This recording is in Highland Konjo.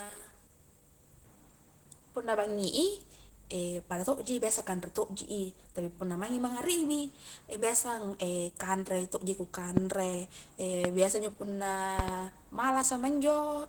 punna bangngi i pada tokji biasa kanre tokji i, biasa kanre tokji i tapi punna maingi mangngaribi biasa kanre tokji ku kanre, biasa injo punna malasa ma injo